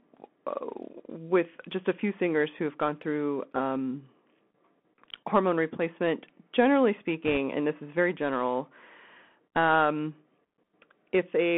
uh, with just a few singers who have gone through um, hormone replacement. Generally speaking, and this is very general, um, if a